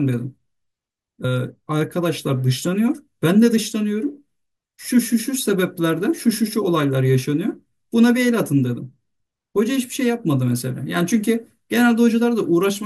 dedim arkadaşlar dışlanıyor. Ben de dışlanıyorum. Şu şu şu sebeplerden şu şu şu olaylar yaşanıyor. Buna bir el atın dedim. Hoca hiçbir şey yapmadı mesela. Yani çünkü genelde hocalar da uğraşmak